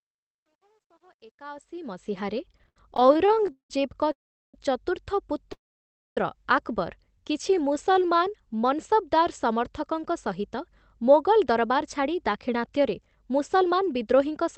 ଷୋହଳଶହ ଏକାଅଶୀ ମସିହାରେ, ଔରଙ୍ଗଜେବଙ୍କ ଚତୁର୍ଥ ପୁତ୍ର ଆକବର, କିଛି ମୁସଲମାନ ମନସବ୍‌ଦାର ସମର୍ଥକଙ୍କ ସହିତ ମୋଗଲ ଦରବାର ଛାଡ଼ି ଦାକ୍ଷିଣାତ୍ୟରେ ମୁସଲମାନ ବିଦ୍ରୋହୀଙ୍କ